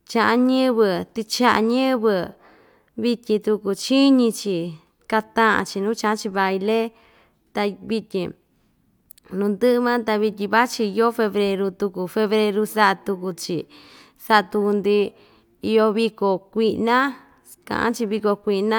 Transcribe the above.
cha'an ñɨvɨ tɨcha'a ñɨvɨ vityi tuku chíñi‑chi kata'an‑chi nu cha'an‑chi baile ta vityin nu ndɨ'ɨ van ta vityi vachi yoo febreru tuku febreru sa'a tuku‑chi sa'a tuku‑ndi iyo viko kui'na ka'an‑chi viko kui'na